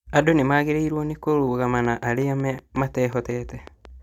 Andũ nĩmagĩrĩirwo nĩ kũrũgama na arĩa matehotete